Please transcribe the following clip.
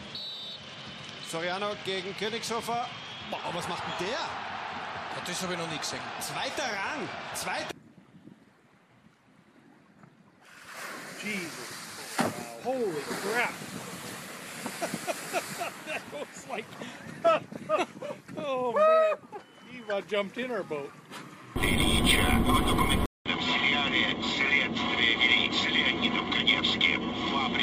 Soriano gegen Königshofer. Boah, was macht denn der? Das habe ich noch nie gesehen. Zweiter Rang. Zweiter. Jesus. Holy crap. that was like, oh man, Eva jumped in our boat. Передача в документальном сериале «Следствие вели» с Леонидом Коневским.